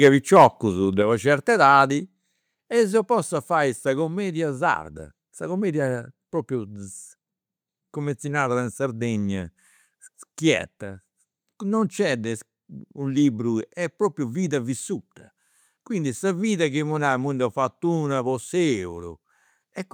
de piciocus, de una certa edadi e si seus postus a fai sa cumedia sarda, sa cumedia propriu, cumenti si narat in Sardegna, schietta, non nc'est u' liburu, est propriu vida vissuta. Quindi sa vida, chi imui imui nd'eus fatu una po s'euru e